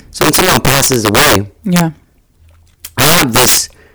So when someone passes away, yeah, I have this,